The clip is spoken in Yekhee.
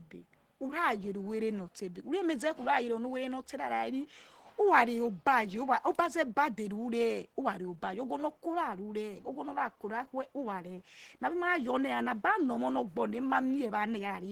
who ra yeri who were notse emeze khi who ra ye re̱ onu were notse ra ri who̱ ra̱ re̱ obi ha̱ye̱ obaze bade rureh whọr ra re̱ ebaye o̱ghonor khora ru reh oghonor ra khora, akhue who ra reh na̱ bi ma your vho na̱ aba nor me or nor ogbor na emi amieh vha na̱ ri